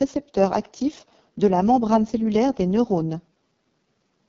récepteurs actifs de la membrane cellulaire des neurones.